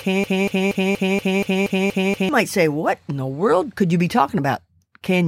might say, what in the world could you be talking about? Can